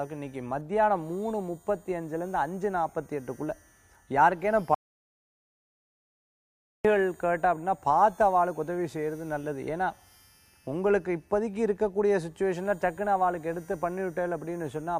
அளவுக்கு இன்றைக்கி மத்தியானம் மூணு முப்பத்தி அஞ்சுலேருந்து அஞ்சு நாற்பத்தி எட்டுக்குள்ளே யாருக்கேனும் உதவிகள் கேட்டால் அப்படின்னா பார்த்த அவளுக்கு உதவி செய்கிறது நல்லது ஏன்னா உங்களுக்கு இப்போதைக்கு இருக்கக்கூடிய சுச்சுவேஷனில் டக்குன்னு அவளுக்கு எடுத்து பண்ணிவிட்டேன் அப்படின்னு சொன்னால்